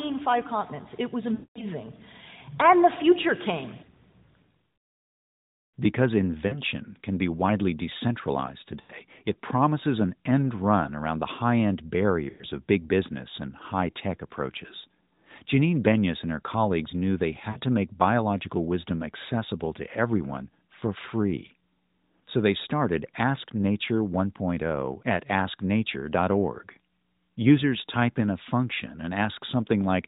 mean five continents. It was amazing. And the future came. Because invention can be widely decentralized today, it promises an end run around the high end barriers of big business and high tech approaches. Janine Benyus and her colleagues knew they had to make biological wisdom accessible to everyone for free. So they started Ask Nature 1.0 at asknature.org. Users type in a function and ask something like,